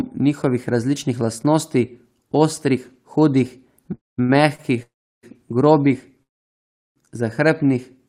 njihovih različnih lastnosti, ostrih, hudih, mehkih, grobih, zahrbtnih,